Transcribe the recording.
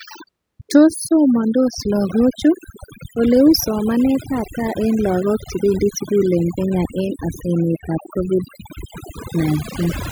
Tos somansot lagukcho? Oleu somanetab gag eng laguk chebendi skul eng Kenya eng asenetab COVID-19